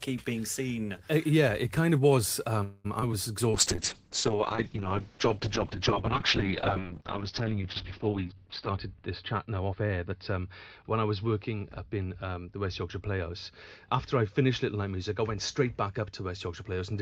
keep being seen. Uh, yeah, it kind of was. Um, I was exhausted, so I, you know, I job to job to job, and actually, um, I was telling you just before we started this chat now off air that um, when I was working up in um, the West Yorkshire Playhouse, after I finished Little Night Music, I went straight back up to West Yorkshire Playhouse and